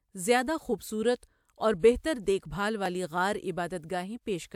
زیادہ خوبصورت اور بہتر دیکھ بھال والی غار عبادت گاہیں پیش